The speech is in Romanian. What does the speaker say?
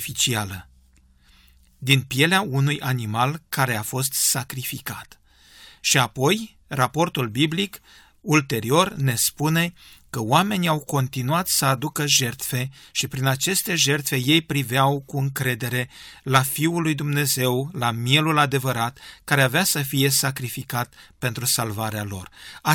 artificială din pielea unui animal care a fost sacrificat. Și apoi, raportul biblic ulterior ne spune că oamenii au continuat să aducă jertfe și prin aceste jertfe ei priveau cu încredere la Fiul lui Dumnezeu, la mielul adevărat, care avea să fie sacrificat pentru salvarea lor.